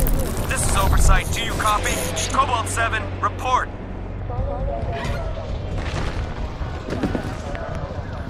this is oversight. Do you copy? Cobalt 7, report.